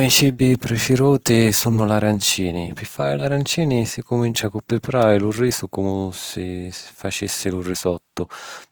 me' cibi prifiruti sunnu l’arancini. Pi fari l’arancini, si cumincia cu priparari lu risu comu si facissi lu risottu. Pi